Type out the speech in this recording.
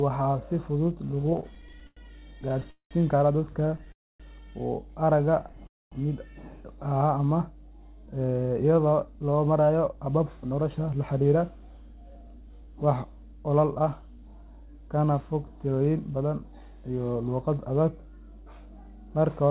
waxaa si fudud loogu qaarsiin karaa dadka u arka mid adag ama iyadoo loo marayo habab noloshooda la xiriira, wax ku ool ah, kana fog tirooyin badan iyo luuqad adag. Marka